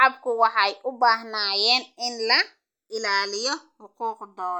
Shacabku waxay u baahnaayeen in la ilaaliyo xuquuqdooda.